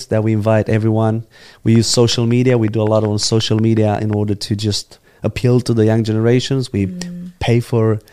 that we invite everyone. We use social media. We do a lot on social media in order to just appeal to the young generations. We mm. pay for